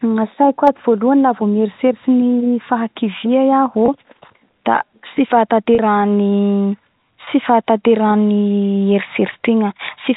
Gnatsaiko ato voalohany la mieritseritsy fahakivia iaho oo da tsy fahataterahany tsy fahataterahany eritseriitsy tegna tsy